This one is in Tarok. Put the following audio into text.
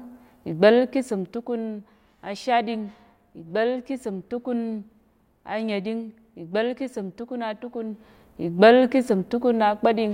igba̱l ki səm túkun ashaɗing, igba̱l ki səm túkun a nyeɗing, igba̱l ki səm túkun a túkun, igba̱l ki səm túkun a kpaɗing,